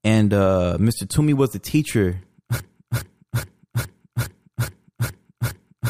And uh, Mr. Toomey was the teacher